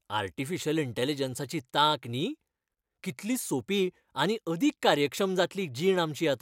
Artificial इंटॅलिजन्साची तांक न्ही? कितली सोपी आनी अदीक कार्यक्षम जातली जीण आमची आतां.